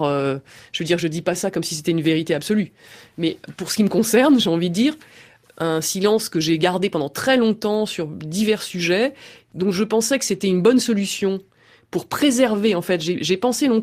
Euh, je veux dire, je dis pas ça comme si c'était une vérité absolue. Mais pour ce qui me concerne, j'ai envie de dire, un silence que j'ai gardé pendant très longtemps sur divers sujets. dont je pensais que c'était une bonne solution pour préserver, en fait. J'ai pensé longtemps